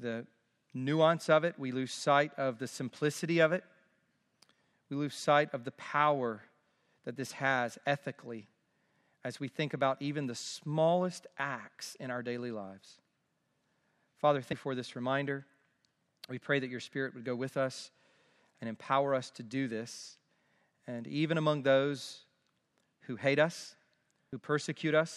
the nuance of it. We lose sight of the simplicity of it. We lose sight of the power that this has ethically as we think about even the smallest acts in our daily lives. Father, thank you for this reminder. We pray that your spirit would go with us and empower us to do this. And even among those who hate us, who persecute us,